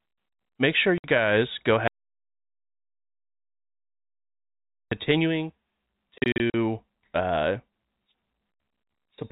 make sure you guys go ahead continuing to uh,